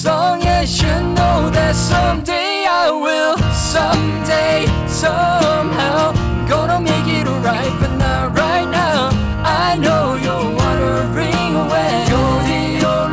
song.